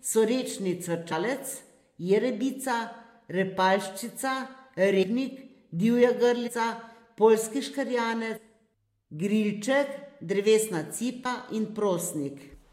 so rečni cvrčalec, jerebica, repaljščica, repnik, divja grlica, poljski škrjanec, grilček, drevesna cipa in prosnik.